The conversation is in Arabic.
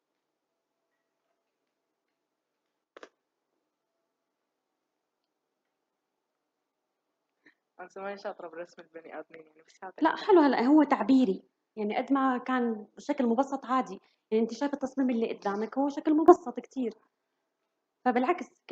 ماني شاطره برسم البني ادمين يعني لا حلو هلا هو تعبيري يعني قد ما كان شكل مبسط عادي يعني انت شايف التصميم اللي قدامك هو شكل مبسط كتير فبالعكس